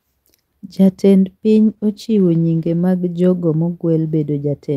Jatend piny ochiwo nyinge mag jogo mogwel bedo jatend